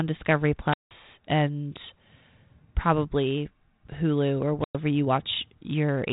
Discovery Plus and probably Hulu or wherever you watch your